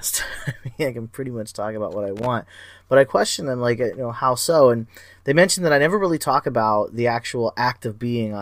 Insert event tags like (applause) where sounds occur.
(laughs) I mean, I can pretty much talk about what I want, but I question them like, uh, you know, how so? And they mentioned that I never really talk about the actual act of being